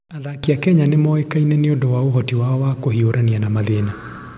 Athaki a Kenya nĩ moĩkaine nĩ ũndũ wa ũhoti wao wa kũhiũrania na mathĩna.